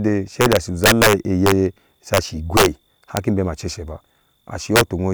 lede sedei asi uzella eye ha sigwei haki bemime acese ba asi ɔɔ huk ŋo